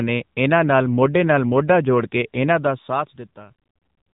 ਨੇ ਇਹਨਾਂ ਨਾਲ ਮੋਢੇ ਨਾਲ ਮੋਢਾ ਜੋੜ ਕੇ ਇਹਨਾਂ ਦਾ ਸਾਥ ਦਿੱਤਾ।